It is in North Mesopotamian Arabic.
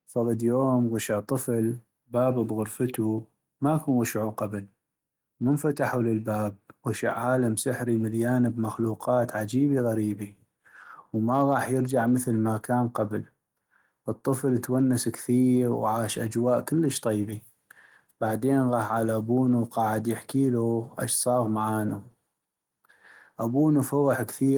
فغد يوم غشع طفل باب بغرفتو ما كن غشعو قبل ومن فتحو للباب غشع عالم سحري مليان بمخلوقات عجيبي غريبي، وما غاح يرجع مثل ما كان قبل ، الطفل تونس كثيغ وعاش أجواء كلش طيبي ، بعدين غاح على ابونو وقعد يحكيلو اش صاغ معانو، ابونو فغح كثيغ